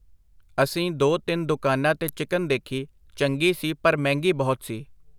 ਅਸੀਂ ਦੋ ਤਿੰਨ ਦੁਕਾਨਾਂ ਤੇ ਚਿਕਨ ਦੇਖੀ, ਚੰਗੀ ਸੀ ਪਰ ਮਹਿੰਗੀ ਬਹੁਤ ਸੀ.